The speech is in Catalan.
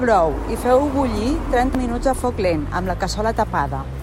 brou i feu-ho bullir trenta minuts a foc lent amb la cassola tapada.